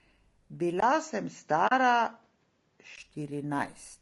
Bila sem stara štirinajst.